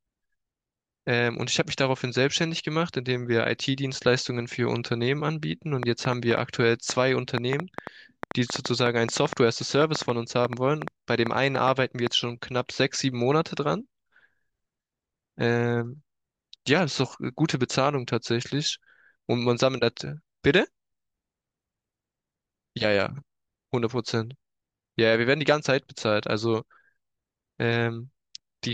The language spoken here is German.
Ähm, und ich habe mich daraufhin selbstständig gemacht, indem wir IT-Dienstleistungen für Unternehmen anbieten. Und jetzt haben wir aktuell zwei Unternehmen, die sozusagen ein Software as a Service von uns haben wollen. Bei dem einen arbeiten wir jetzt schon knapp sechs, sieben Monate dran. Ähm, ja, ist doch eine gute Bezahlung tatsächlich. Und man sammelt das. Bitte? Ja, ja, hundert Prozent. Ja, ja, wir werden die ganze Zeit bezahlt. Also, ähm, die